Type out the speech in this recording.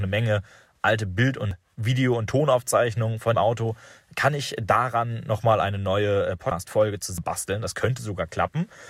eine Menge alte Bild- und Video- und Tonaufzeichnungen von Auto, kann ich daran nochmal eine neue äh, Podcast-Folge zusammenbasteln. Das könnte sogar klappen.